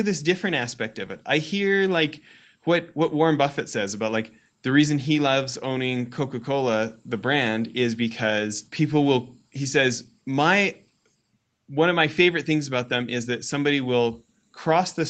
this different aspect of it. I hear like what what Warren Buffett says about like the reason he loves owning Coca-Cola the brand is because people will he says my one of my favorite things about them is that somebody will cross the